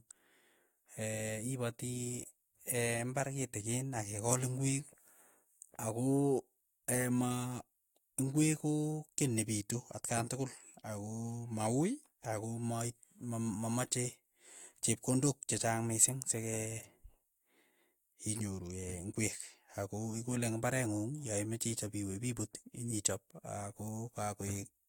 ipati imbar kitikin akikool ingwek, ako ma ingwek ko kiy nepitu atkan tukul ako mauui, ako ma ma- ma- mache chepkondok chechang mising seke inyoru ing'wek, ako ikole eng imbare ng'ung, ya imache ichap iwe pipuut inyichop ako kakoeek